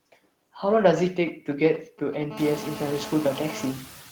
How Long Does IT Take to get to N P S International School By Taxi